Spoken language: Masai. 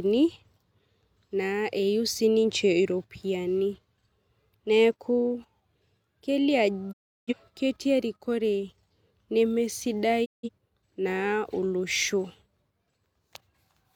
eyieu iropiyiani neaku kelio ajo ketii erikore nemesidai olosho.